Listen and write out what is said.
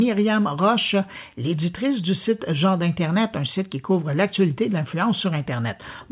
Myriam Roche, l'éditrice du site Genre d'Internet, un site qui couvre l'actualité de l'influence sur Internet.